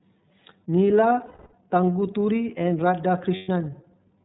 Neila Tanguturi and Radhakrishnan